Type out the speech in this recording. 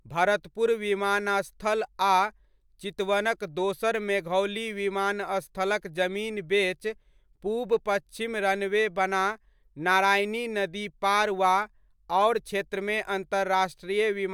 भरतपुर विमानस्थल आ चितवनक दोसर मेघौली विमानस्थलक जमीन बेच पूब पच्छिम रनवे बना नारायणी नदीपार वा आओर क्षेत्रमे अन्तर्राष्ट्रीय